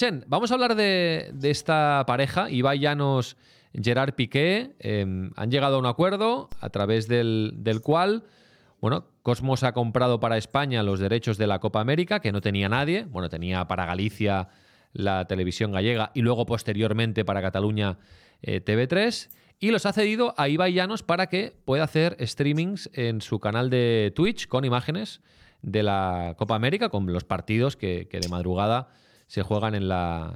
Menchen, vamos a hablar de, esta pareja. Ibai Llanos, Gerard Piqué eh, han llegado a un acuerdo a través del, del cual bueno, Cosmos ha comprado para España los derechos de la Copa América, que no tenía nadie. Bueno, tenía para Galicia la televisión gallega y luego posteriormente para Cataluña eh, TV3. Y los ha cedido a Ibai Llanos para que pueda hacer streamings en su canal de Twitch con imágenes de la Copa América, con los partidos que, de madrugada se juegan en la.